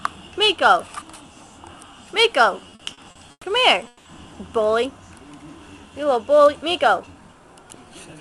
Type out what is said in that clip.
Miko. Miko, come here, bully. You little bull, Meko.